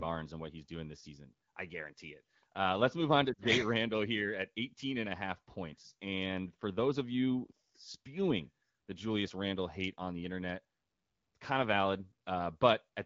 Barnes and what he's doing this season. I guarantee it. Uh, let's move on to Jay Randle here at 18 and a half points. And for those of you spewing the Julius Randle hate on the internet, kind of valid. Uh, but at